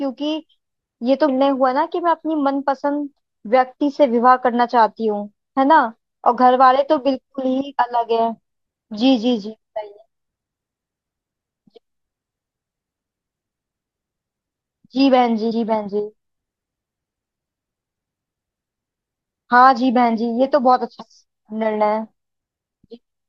क्योंकि ये तो निर्णय हुआ ना कि मैं अपनी मनपसंद व्यक्ति से विवाह करना चाहती हूँ है ना और घर वाले तो बिल्कुल ही अलग है जी जी जी बताइए। जी बहन जी जी बहन जी हाँ जी बहन जी ये तो बहुत अच्छा निर्णय है जी